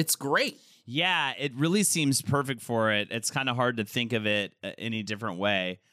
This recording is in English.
It's great. Yeah, it really seems perfect for it. It's kind of hard to think of it uh, any different way.